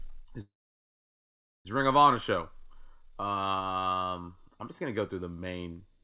This Ring of Honor show. Um, I'm just gonna go through the main